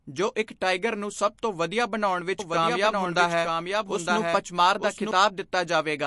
ਜੋ ਇੱਕ ਟਾਈਗਰ ਨੂੰ ਸਭ ਤੋਂ ਵਧੀਆ ਬਣਾਉਣ ਵਿੱਚ ਕਾਮਯਾਬ ਹੁੰਦਾ ਹੈ, ਉਸ ਨੂੰ 'ਪਚਮਾਰ' ਦਾ ਖ਼ਿਤਾਬ ਦਿੱਤਾ ਜਾਵੇਗਾ।